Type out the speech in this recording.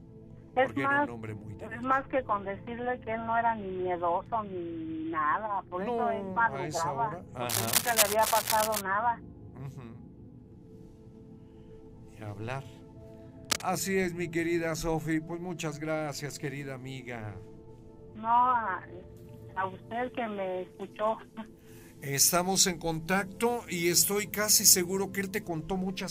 Es porque más, era un hombre muy Es más que con decirle que él no era ni miedoso ni nada. Por eso él más Porque nunca le había pasado nada. Y hablar. Así es, mi querida Sofi. Pues muchas gracias, querida amiga. No, a, usted que me escuchó. Estamos en contacto y estoy casi seguro que él te contó muchas